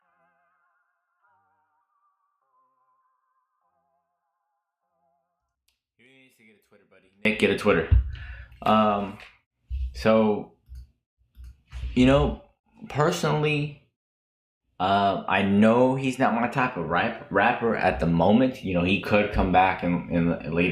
He really needs to get a Twitter, buddy. Nick, get a Twitter. Um, so, you know, personally, uh, I know he's not my type of rap, rapper at the moment. You know, he could come back in, in later